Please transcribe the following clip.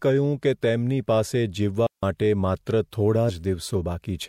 કહ્યું કે તેમની પાસે જીવવા માટે માત્ર થોડા જ દિવસો બાકી છે.